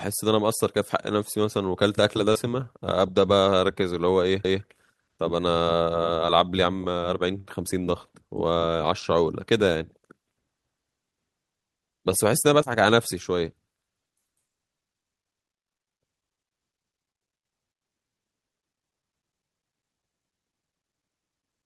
أحس إن أنا مقصر كده في حق نفسي مثلا وكلت أكلة دسمة أبدأ بقى أركز اللي هو إيه طب أنا ألعب لي يا عم 40 50 ضغط و10 عقلة كده يعني بس بحس إن أنا بضحك على نفسي شوية